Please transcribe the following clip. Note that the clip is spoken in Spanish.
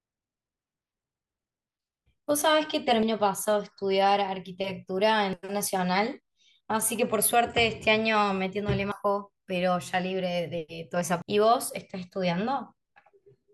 Vos sabés que terminé año pasado de estudiar arquitectura Nacional, así que por suerte este año metiéndole más trabajo, pero ya libre de toda esa ¿Y vos estás estudiando?